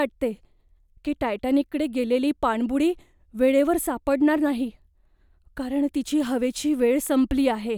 वाटते की टायटॅनिकडे गेलेली पाणबुडी वेळेवर सापडणार नाही, कारण तिची हवेची वेळ संपली आहे.